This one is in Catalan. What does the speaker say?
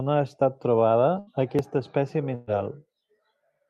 on ha estat trobada aquesta espècie mineral.